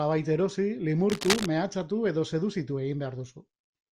nolabait erosi, limurtu, mehatxatu edo seduzitu egin behar duzu.